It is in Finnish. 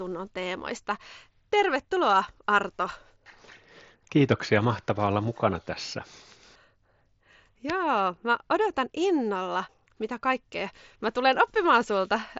teemoista. Tervetuloa Arto! Kiitoksia, mahtavaa olla mukana tässä. Joo, mä odotan innolla, mitä kaikkea mä tulen oppimaan sulta